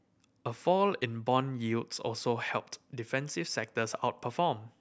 a fall in bond yields also helped defensive sectors outperform